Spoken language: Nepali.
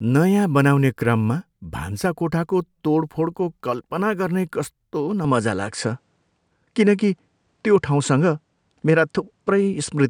नयाँ बनाउने क्रममा भान्साकोठाको तोडफोडको कल्पना गर्नै कस्तो नमजा लाग्छ, किनकि त्यो ठाउँसँग मेरा थुप्रै